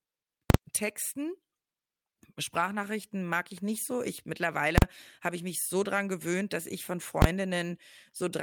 Texten Sprachnachrichten mag ich nicht so. Ich mittlerweile habe ich mich so dran gewöhnt, dass ich von Freundinnen so drei,